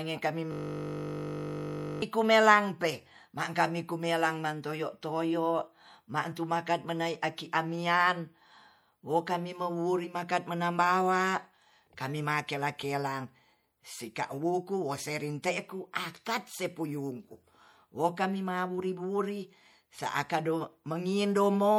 sange kami kuumelangpe ma'ka meku melang man toyo-toyo matu makat manae aki amian wo kami mawuring makan manabawa kami makela-kelang sika wuku serin teu akad sepuyungku wo kami ma wuri-wuri seakado memindo mo